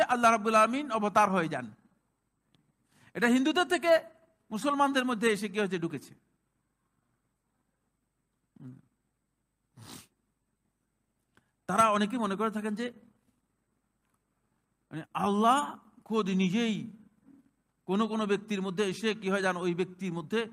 আল্লাহ রাবুল আলমিন অবতার হয়ে যান এটা হিন্দুদের থেকে মুসলমানদের মধ্যে এসে কি হয়েছে ঢুকেছে তারা অনেকে মনে করে থাকেন যে মানে আল্লাহ খোদ নিজেই কোনো কোনো ব্যক্তির মধ্যে এসে কি হয়ে যান ওই ব্যক্তির মধ্যে